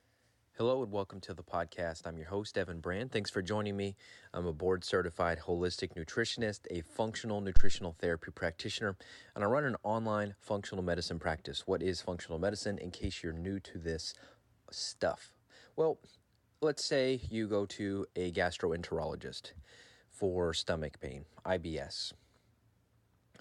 Hello and welcome to the podcast. I'm your host, Evan Brand. Thanks for joining me. I'm a board certified holistic nutritionist, a functional nutritional therapy practitioner, and I run an online functional medicine practice. What is functional medicine in case you're new to this stuff? Well, let's say you go to a gastroenterologist for stomach pain, IBS.